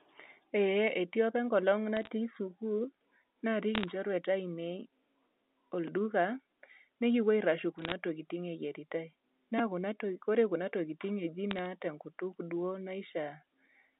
Eee eti apa enkolong' natii sukuul narik inchorueata ainei olduka nekipuo aitashu kuna tokitin eyiaritai naa kuna tokiti. Ore kuna tokitin eji naa te nkutuk duo naishaa